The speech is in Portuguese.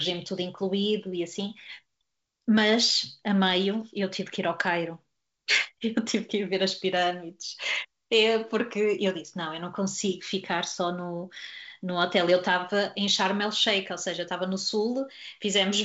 regime tudo incluído e assim, mas a meio eu tive que ir ao Cairo, eu tive que ir ver as pirâmides, é porque eu disse, não, eu não consigo ficar só no no hotel eu estava em Sharm El Sheikh, ou seja, eu estava no sul, fizemos